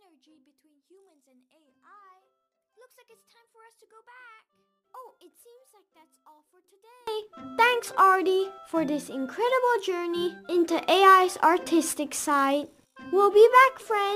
synergy between humans and AI. Looks like it's time for us to go back. Oh, it seems like that's all for today. Thanks, Arty, for this incredible journey into AI's artistic side. We'll be back,